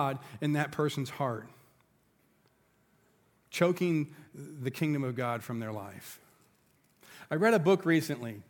in that person's heart, choking the kingdom of God from their life. I read a book recently